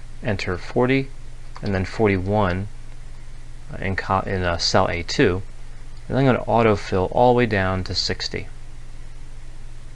enter 40 and then 41 uh, in, in uh, cell A2 and I'm going to autofill all the way down to 60.